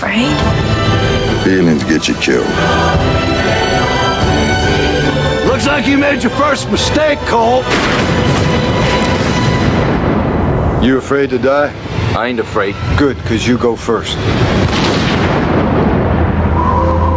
afraid? Feelings get you killed. Looks like you made your first mistake, Cole. You afraid to die? I ain't afraid. Good, because you go first.